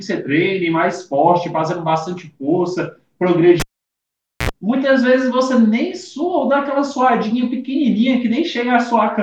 que você treine, mais forte, fazendo bastante força, progredindo Muitas vezes você nem sua ou dá aquela suadinha pequenininha que nem chega a suar a